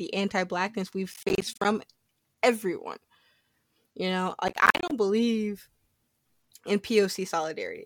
the anti-blackness we've faced from everyone. You know, like I don't believe in POC solidarity.